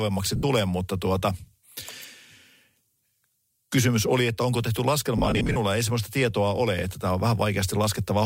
halvemmaksi tule, mutta tuota – kysymys oli, että onko tehty laskelmaa, niin minulla ei sellaista tietoa ole, että tämä on vähän vaikeasti laskettava